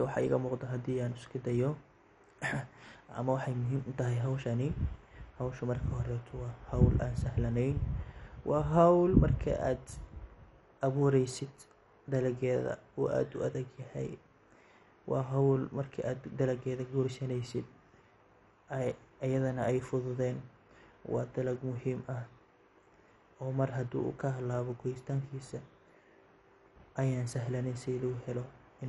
waxa iga muqda hadii aan iskudayo ama wexey muhim utahy howshani howl aan sahlaneyn. howl markaad abureyid oo dala gosaneysid eey ayadana fududhen wqa tala muhiim aah oo mar haduu ka halabo ayn sahalenen